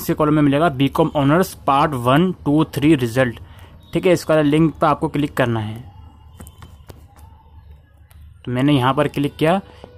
के कॉलम में मिलेगा B com honours part one two three result ठीक है इसका लिंक पर आपको क्लिक करना है तो मैंने यहाँ पर क्लिक किया